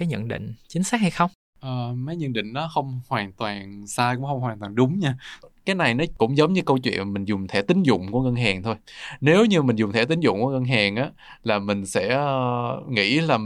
cái nhận định chính xác hay không ờ, mấy nhận định nó không hoàn toàn sai cũng không hoàn toàn đúng nha cái này nó cũng giống như câu chuyện mình dùng thẻ tín dụng của ngân hàng thôi nếu như mình dùng thẻ tín dụng của ngân hàng á là mình sẽ uh, nghĩ là mình